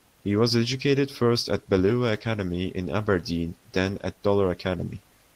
He was educated first at Bellevue Academy in Aberdeen then at Dollar Academy.